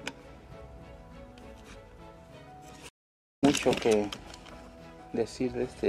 mucho que decir de este